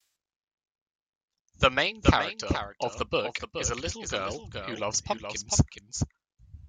The main character of the book is a little girl who loves pumpkins.